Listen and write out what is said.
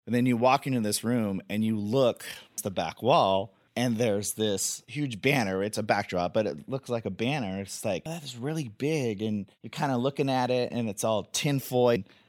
and then you walk into this room and you look the back wall, and there's this huge banner. It's a backdrop, but it looks like a banner. It's like that is really big, and you're kind of looking at it, and it's all tinfoil and